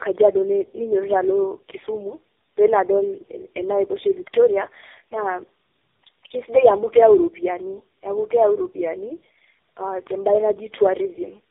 teneinyototo alo Kisumu adol enaa aiposha e Victoria naa kesiadai amuu keyau iropiyiani temae naji tourism